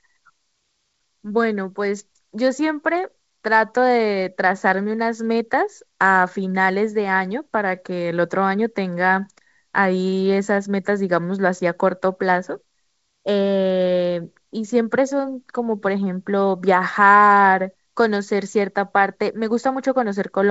Bueno, pues yo siempre trato de trazarme unas metas a finales de año para que el otro año tenga ahí esas metas, digámoslo así, a corto plazo. eh, y siempre son como, por ejemplo, viajar, conocer cierta parte. Me gusta mucho conocer